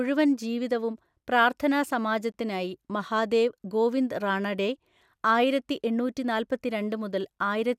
മുഴുവൻ ജീവിതവും പ്രാർത്ഥനാ സമാജത്തിനായി മഹാദേവ് ഗോവിന്ദ് റാണഡെ (ആയിരത്തിഎണ്ണൂറ്റിനാല്പത്തിരണ്ട് മുതൽ